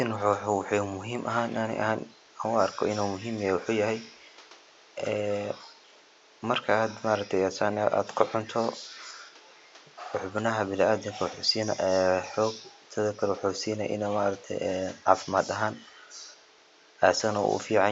wuxu muhiim ani ahaan an uarka wuxu yahay marka sidan kucunto wuxu sinaya xubnaha biniadanka ee xoog teda kale wuxu sinaya in cafiimad ahan asaga ufican